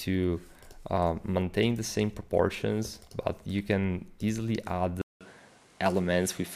to uh, maintain the same proportions, but you can easily add uh, elements